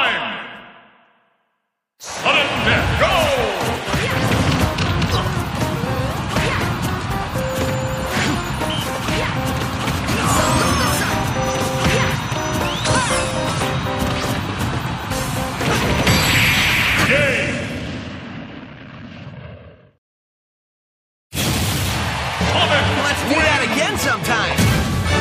Let's do that again sometime.